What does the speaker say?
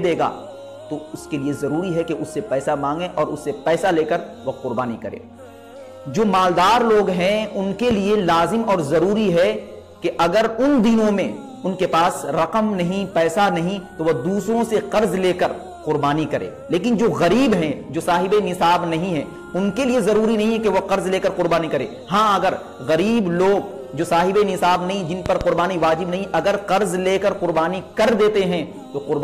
देगा तो उसके लिए ज़रूरी है कि उससे पैसा मांगे और उससे पैसा लेकर वह कुर्बानी करे जो मालदार लोग हैं उनके लिए लाजिम और ज़रूरी है कि अगर उन दिनों में उनके पास रकम नहीं पैसा नहीं तो वह दूसरों से कर्ज लेकर कुर्बानी करे लेकिन जो गरीब हैं जो साहिब निसाब नहीं हैं उनके लिए ज़रूरी नहीं है कि वह कर्ज लेकर कुर्बानी करे हाँ अगर गरीब लोग जो साहिब निसाब नहीं जिन पर कुर्बानी वाजिब नहीं अगर कर्ज लेकर कुर्बानी कर देते हैं तो